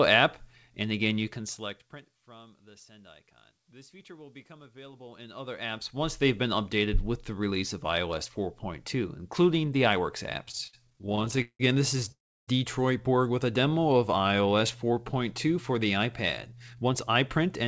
app and again, you can select print from the send icon. This feature will become available in other apps once they've been updated with the release of iOS 4.2, including the iWorks apps. Once again, this is DetroitBORG with a demo of iOS 4.2 for the iPad. Once AirPrint and